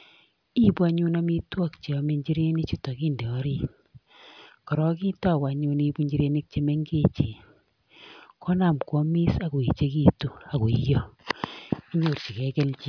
ibu any amitwogik chebo njirenichuto inde orit korok itauu any inde njirenik che mengechen konam koamis ak koechigitu ak koio inyorjige kelchin.